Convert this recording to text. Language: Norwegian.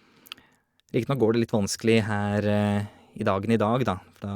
Riktignok går det litt vanskelig her i dagen i dag da, for da